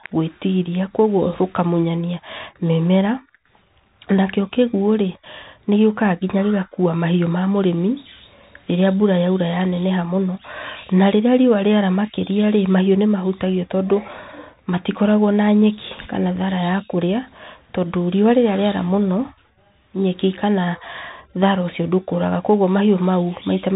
gwĩtiiria koguo rũkamunyania mĩmera na kĩo kĩguo rĩ nĩgĩũkaga gĩgakua mahiũ ma mũrĩmi rĩrĩa mbura yaura ya neneha mũno na rĩrĩa riũa rĩa rĩa neneha makĩria rĩ mahiũ nĩmahutagio tondũ magĩkoragwo na nyeki kana thara ya kũrĩa tondũ, riua rĩrĩa rĩara mũno nyeki kana thara ũcio ndũkũraga koguo mahiũ mau maita